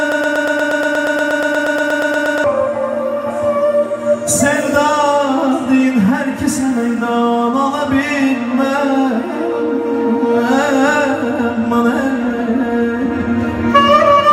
Sevda din herkese meydan